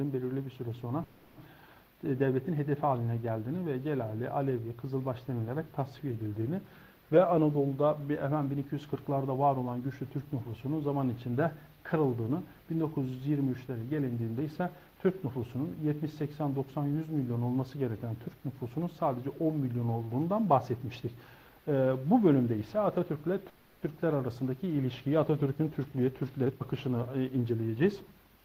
belirli bir süre sonra e, devletin hedefi haline geldiğini ve Celali, Alevi, Kızılbaş denilerek tasfiye edildiğini ve Anadolu'da bir efendim 1240'larda var olan güçlü Türk nüfusunun zaman içinde kırıldığını, 1923'lere gelindiğinde ise Türk nüfusunun 70, 80, 90, 100 milyon olması gereken Türk nüfusunun sadece 10 milyon olduğundan bahsetmiştik. Ee, bu bölümde ise Atatürk Türkler arasındaki ilişkiyi, Atatürk'ün Türklüğe, Türklere bakışını e, inceleyeceğiz.